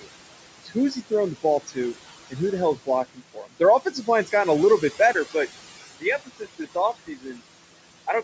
is who's he throwing the ball to and who the hell is blocking for him. Their offensive line's gotten a little bit better, but the emphasis this offseason, I don't